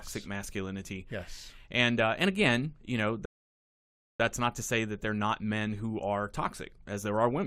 toxic yes. masculinity. Yes. And uh, and again, you know, that's not to say that they're not men who are toxic, as there are women.